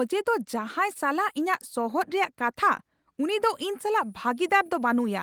ᱚᱡᱮ ᱫᱚ ᱡᱟᱦᱟᱭ ᱥᱟᱞᱟᱜ ᱤᱧᱟᱹᱜ ᱥᱚᱦᱚᱫ ᱨᱮᱭᱟᱜ ᱠᱟᱛᱷᱟ ᱩᱱᱤ ᱫᱚ ᱤᱧ ᱥᱟᱞᱟᱜ ᱵᱷᱟᱹᱜᱤᱫᱟᱨ ᱫᱚ ᱵᱟᱹᱱᱩᱭᱟ